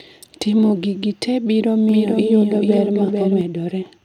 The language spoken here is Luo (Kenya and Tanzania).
Timo gi gite biro miyo iyudo ber ma omedore